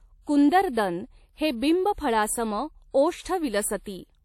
कुंदरदन हे बिंब फळासम ओष्ठ विलसती।